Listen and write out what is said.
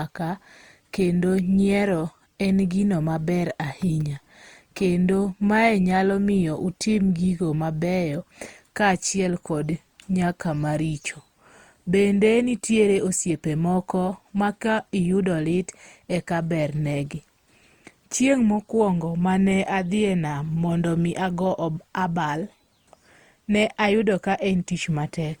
mbaka kendo nyiero en gino maber ahinya. Kendo, mae nyalo miyo utim gigo mabeyo kaachiel kod nyaka maricho. Bende nitiere osiepe moko ma ka iyudo lit eka bernegi. Chieng' mokwongo mane adhi e nam mondo mi ago abal, ne ayudo kaen tich matek